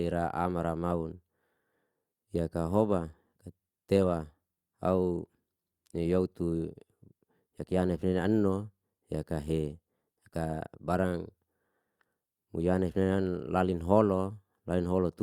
ra amara ya kahoba ya tewa, au ei yautu ya kianafe ya anhu, yakahe yaka barang uyana fean lalinholo lalinholo